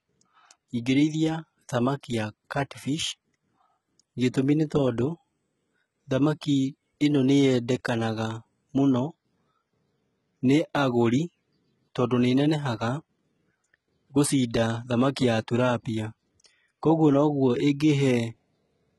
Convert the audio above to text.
ingĩrĩithia thamaki ya Catfish, gitũmi nĩ tondũ, thamaki ĩno nĩ yendekanaga mũno nĩ agũri, tondũ nĩnenehaga gũcinda thamaki ya Tilapia. Kuoguo noguo ĩngĩhee,